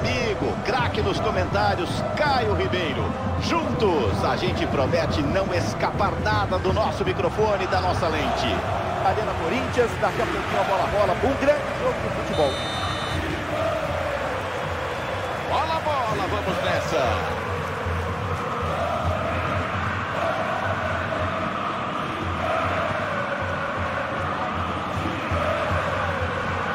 amigo, craque nos comentários, Caio Ribeiro. Juntos, a gente promete não escapar nada do nosso microfone e da nossa lente. Arena Corinthians, daqui a pouquinho a bola rola. Um grande jogo de futebol. Bola, bola, vamos nessa.